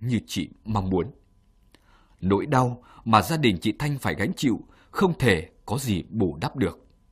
như chị mong muốn. Nỗi đau mà gia đình chị Thanh phải gánh chịu không thể có gì bù đắp được.